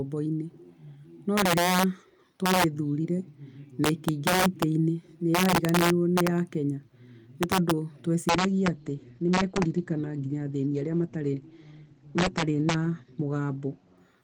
ũkombo-inĩ, no rĩrĩa twamĩthurire na ĩkĩingĩra itĩ-inĩ nĩyariganĩirwo nĩ Akenya, nĩ tondũ tweciragia atĩ nĩmekũririkana nginya athĩni arĩa matarĩ matarĩ na mũgambo.